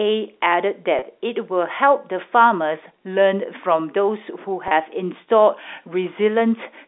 A added that it will help the farmers learned from those who have installed resilient